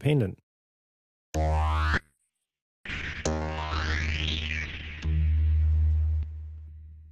independent.